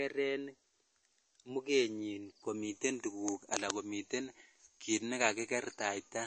mugenyin komiten tuguk anan komiten kiit nekakikertaita